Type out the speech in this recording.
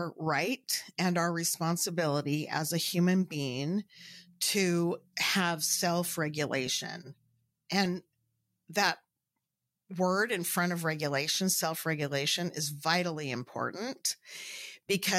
right and our responsibility as a human being to have self regulation, and that word in front of regulation, self regulation, is vitally important because